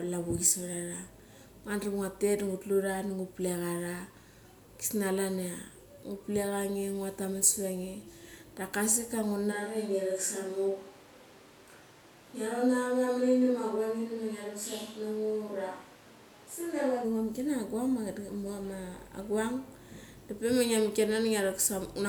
lauuchi savet ara. Ngua dram ngua tet da ngu tlu ra da nga vlek ara. Gisana klan ia ngu vleck ange. ngua taman savat ange. Da asik ia ngu nari ia ngirak samuk. Ngia ron anga meraman ini ma guang ini manga rak samuk na ngo ura gisnia mali ngua mikina ma ngia rak samuk